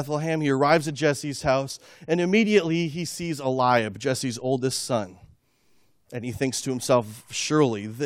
Bethlehem. He arrives at Jesse's house, and immediately he sees Eliab, Jesse's oldest son. And he thinks to himself, Surely this